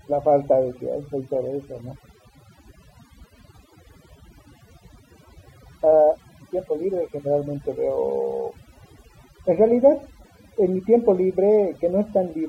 la falta de tiempo y todo eso, ¿no? Mi tiempo libre generalmente veo En realidad, en mi tiempo libre, que no es tan